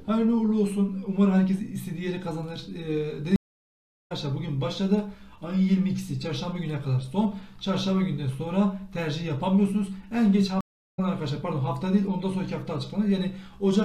Hayırlı uğurlu olsun. Umarım herkes istediği yeri kazanır. Ee, dediğim arkadaşlar bugün başladı. Ayın 22'si çarşamba gününe kadar son. Çarşamba günden sonra tercih yapamıyorsunuz. En geç haftaya açıklanır arkadaşlar. Pardon hafta değil ondan sonraki hafta açıklanır. Yani Ocak